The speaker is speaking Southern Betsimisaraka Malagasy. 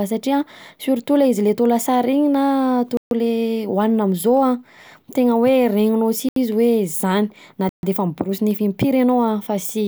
satria an, surtout le izy ilay atao lasary regny na atao ilay hoanina am'zao an, tegna hoe regninao si izy hoe zany, na de efa miborosy nify impiry anô an, fa sy